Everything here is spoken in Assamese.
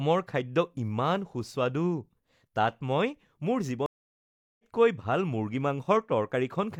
খাদ্য ইমান সুস্বাদু। তাত মই মোৰ জীৱনৰ আটাইতকৈ ভাল মুৰ্গী মাংসৰ তৰকাৰীখন